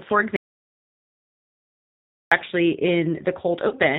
for example, actually in the cold open